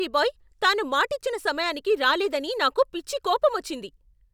Bye తాను మాటిచ్చిన సమయానికి రాలేదని నాకు పిచ్చి కోపమొచ్చింది.